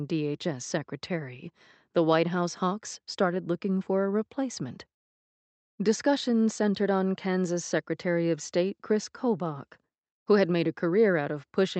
DHS secretary, the White House hawks started looking for a replacement. Discussions centered on Kansas Secretary of State Chris Kobach, who had made a career out of pushing